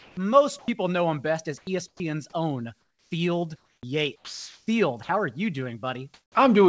most people know him best as ESPN's own Field Yates. Field, how are you doing, buddy? I'm doing